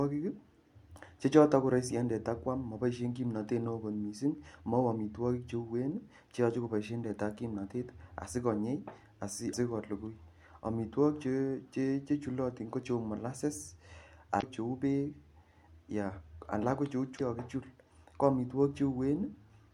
che choton koraisi en teta moboisien kimnatet neo kot mising, mau amitwogik che uen che yoche koboisien teta kimnatet asikonyi asikolugui. Amitwogik che chulotin ko cheu molases, cheu beek, alak ko cheu che kakichul. Ko amitwogik che uen